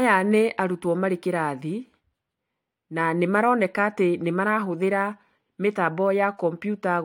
Aya nĩ arutwo marĩ kĩrathi, na nĩmaroneka atĩ nĩmarahũthĩra mĩtambo ya kompiuta